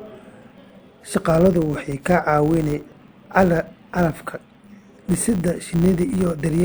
Shaqaaluhu waxay ka caawiyaan calafka, dhisidda shinnida iyo